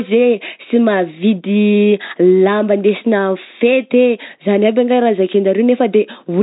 eh, sy mahavidy lamba hindesigna fety eh, zany aby anga ka zakainy zareo nefa de